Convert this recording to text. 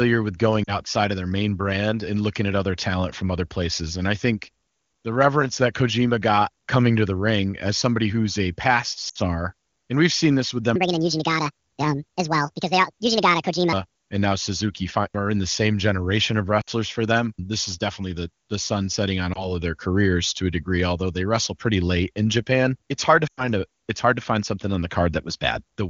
with going outside of their main brand and looking at other talent from other places. And I think the reverence that Kojima got coming to the ring as somebody who's a past star, and we've seen this with them bringing in Yuji Nagata yeah. um, as well, because they are Yuji Nagata, Kojima, and now Suzuki are in the same generation of wrestlers for them. This is definitely the the sun setting on of their careers to a degree, although they wrestle pretty late in Japan. It's hard to find a it's hard to find something on the card that was bad. The